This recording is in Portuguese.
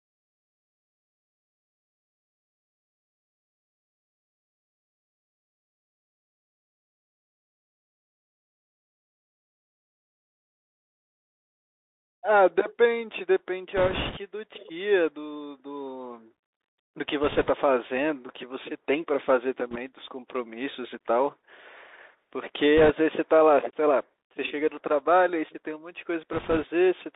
Ah, depende, depende, eu acho que do dia, do, do, do que você tá fazendo, do que você tem pra fazer também, dos compromissos e tal. Porque às vezes você tá lá, sei lá, você chega do trabalho e você tem um monte de coisa pra fazer, você